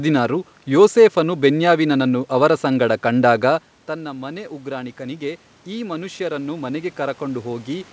ಹದಿನಾರು ಯೋಸೇಫನು ಬೆನ್ಯಾವಿನನನ್ನು ಅವರ ಸಂಗಡ ಕಂಡಾಗ ತನ್ನ ಮನೆ ಉಗ್ರಾಣಿಕನಿಗೆ ಈ ಮನುಷ್ಯರನ್ನು ಮನೆಗೆ ಕರಕೊಂಡು ಹೋಗಿ